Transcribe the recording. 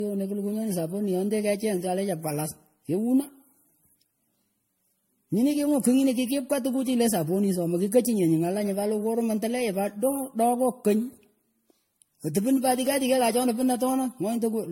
tyonnah klukuh nyonih sapuninyondeh kechang tyonah le chepkalas kewunah nyinih kunguh kigh nyinih kikipkah tukuchuh lehsapinis ohh mekikachinyeh nyuh ngalahnyuhpat lukuh koran mandeleo doh pat doh doh kohkany atipin katikati keleh achonah pin atonah ngonyih teku